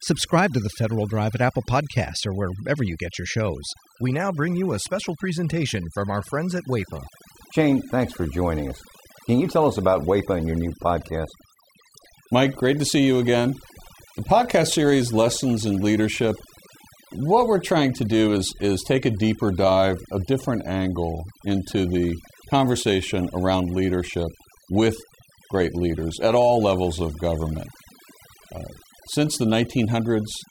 Subscribe to the Federal Drive at Apple Podcasts or wherever you get your shows. We now bring you a special presentation from our friends at WAEPA. Shane, thanks for joining us. Can you tell us about WAEPA and your new podcast? Mike, great to see you again. The podcast series, Lessons in Leadership, what we're trying to do is, is take a deeper dive, a different angle into the conversation around leadership with great leaders at all levels of government. Uh, since the 1900s,